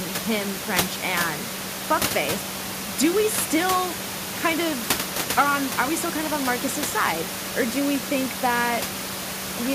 him, French, and fuckface. Do we still kind of are on? Are we still kind of on Marcus's side, or do we think that you